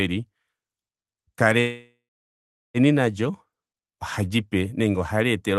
kaleni nalyo. ohali pe nenge